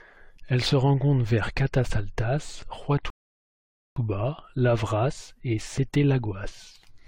Elle se rencontre vers Catas Altas, Juatuba, Lavras et Sete Lagoas.